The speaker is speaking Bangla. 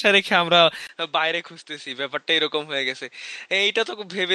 রেখে আমরা বাইরে খুঁজতেছি ব্যাপারটা এরকম হয়ে গেছে এইটা তো খুব ভেবে